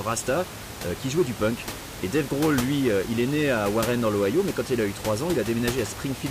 Rasta qui jouait du punk. Et Dave Grohl, lui, euh, il est né à Warren dans l'Ohio, mais quand il a eu 3 ans, il a déménagé à Springfield